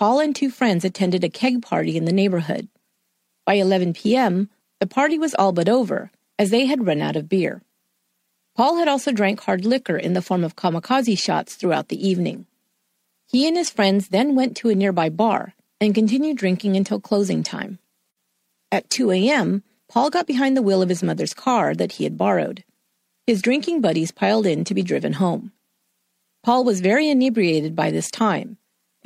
Paul and two friends attended a keg party in the neighborhood. By 11 p.m., the party was all but over, as they had run out of beer. Paul had also drank hard liquor in the form of kamikaze shots throughout the evening. He and his friends then went to a nearby bar and continued drinking until closing time. At 2 a.m., Paul got behind the wheel of his mother's car that he had borrowed. His drinking buddies piled in to be driven home. Paul was very inebriated by this time,